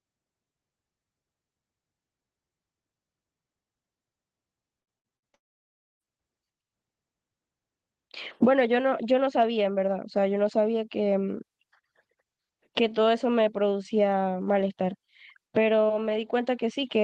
Bueno, yo no, yo no sabía, en verdad. O sea, yo no sabía que, mm, que todo eso me producía malestar. Pero me di cuenta que sí, que